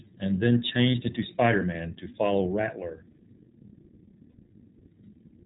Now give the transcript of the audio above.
and then changed into Spider-Man to follow Rattler.